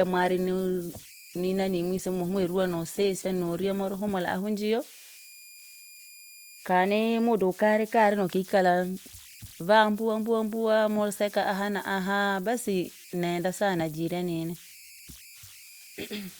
yamwari ni- ninaniii mwise mwahumwire ruwa nosesha mwise noruya mwise murihumula ahu njiyo, kani imuda ukari kari nokikala, vaambuwa mbuwa mbuwa moseka aha naaha basi nenda sana jira nini.